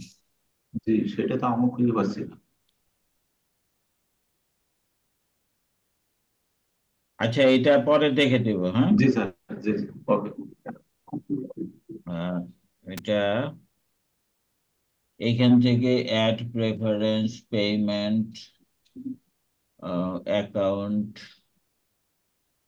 জি সেটা তো আমি খুঁজে পাচ্ছি না আচ্ছা এটা পরে দেখে দেব হ্যাঁ জি স্যার জি ওকে এটা এখান থেকে অ্যাড প্রেফারেন্স পেমেন্ট অ্যাকাউন্ট